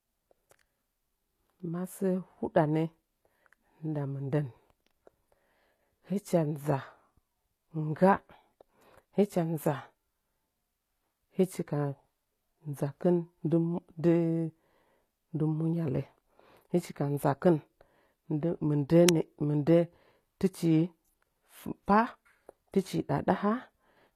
Ma səə hudənə nda mɨndən, hɨdha nza ngga, hɨcha nza hɨchi ka nzaken “dɨ mu – dɨ di mu ng yalə hɨchi ka nzakin “dɨ-milndəə nə’ə-mɨndəə tɨchii pah, tɨchi ɗadəha,